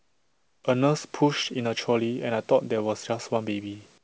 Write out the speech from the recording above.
A nurse pushed in the trolley and I thought there was just one baby